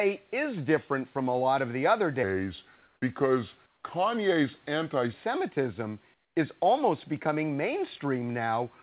is different from a lot of the other days because Kanye's anti Semitism is almost becoming mainstream now